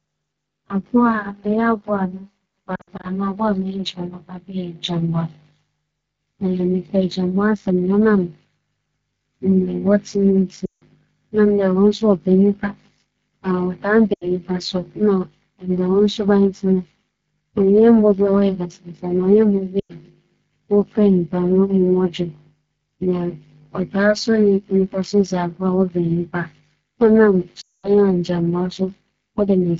Abowa a mepɛ n'asɛm papaapa nye egyinambowa. Siantsir nye dɛ, egyinambowa yɛ abowa bi a sɛ ͻbɛn wo a, mpɛn pii no ͻbɛdeda wo do, ͻkyerɛ no dͻ nna mbrɛ osi pɛ w'asɛm kyerɛ wo na afei so ͻmmpɛ dede yɛ, ma obohu biara obu n'enyi gu do na ͻnnyɛ dede ma obiara nnhu. Iyi ntsi mepɛ egyinambowa asɛm.